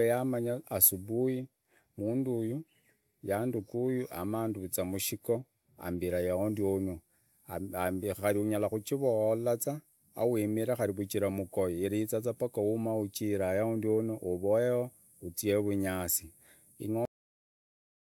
yamanya asupuhii muntu uyu. yatukuyu amanduritsu mushikoo yambiraa yao ndunnwuu. ambii. khanya onyala khutsivulola tsia maa wimirire maa khuchira omukuyee. Iletsupaa omanyuo uchiraa pua yao. ovuyuoo. otsiee vunyuasi. Ingombee